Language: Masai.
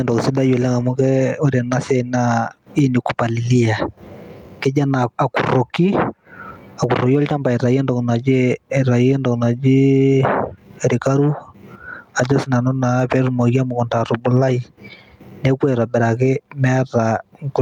entoki sidai oleng amu ore ena siai naa hii ni kupalilia keji ana akuroki olchamba aitayu entoki naji , aitayu entoki naji ,naji rikaru, Ajo naa sinanu petumoki emukunta atubulai Neku aitobiraki meeta